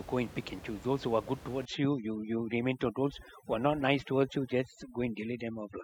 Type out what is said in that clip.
go and pick and choose those who are good towards you you you remain to who are not nice towards you just go and delete them off lah